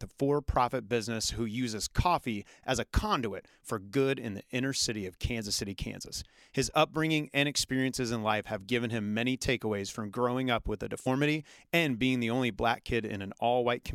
a for profit business who uses coffee as a conduit for good in the inner city of Kansas City, Kansas. His upbringing and experiences in life have given him many takeaways from growing up with a deformity and being the only black kid in an all white